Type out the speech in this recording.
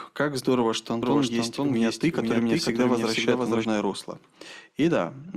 как здорово, что Антон есть у меня ты, который меня всегда возвращает в нужное русло. И да,